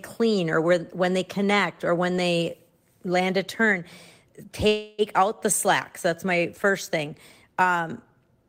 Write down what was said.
clean or when they connect or when they land a turn take out the slacks. That's my first thing. Um,